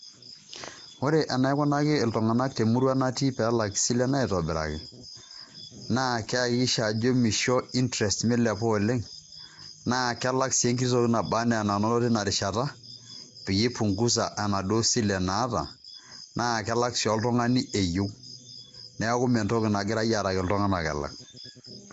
Ore enaikunaki iltung'anak temurua natii peelak isilen aitobiraki naa keakikisha ajo meisho interest meilepa oleng naa kelak sii enkiti toki nabanaa enanoto teina rishata peyie eibunguza ena duo sile naata naa kelak sii oltung'ani eyieu neeku mentoki nagirai aaraki iltung'anak elak.